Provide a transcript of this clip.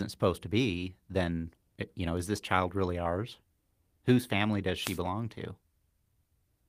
supposed to be, then eh, you know, is this child really ours? Whose family does she belong to?